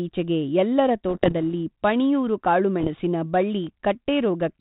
ಎಲ್ಲರ ತೋಟದಲ್ಲಿ ಪಣಿಯೂರು ಕಾಳುಮೆಣಸಿನ ಬಳ್ಳಿ ಕಟ್ಟೆ ರೋಗಕ್ಕೆ